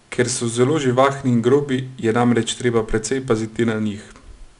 Ker so zelo živahni in grobi, je namreč treba precej paziti na njih.